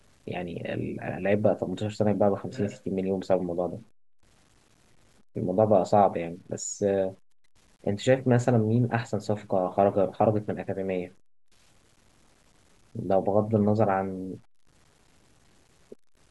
يعني اللعيب بقى 18 سنة يتباع ب 50 60 مليون بسبب الموضوع ده الموضوع بقى صعب يعني بس انت شايف مثلا مين احسن صفقة خرج خرجت من الأكاديمية لو بغض النظر عن